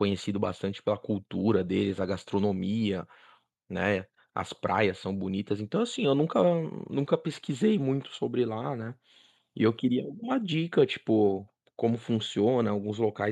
conhecido bastante pela cultura deles, a gastronomia, né? As praias são bonitas. Então, assim, eu nunca, nunca pesquisei muito sobre lá, né? E eu queria alguma dica, tipo, como funciona, alguns locais